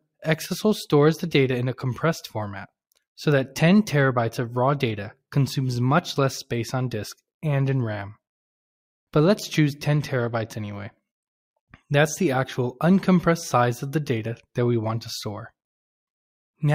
Exasol stores the data in a compressed format, so that 10 terabytes of raw data consumes much less space on disk and in RAM. But let's choose 10 terabytes anyway. That's the actual uncompressed size of the data that we want to store.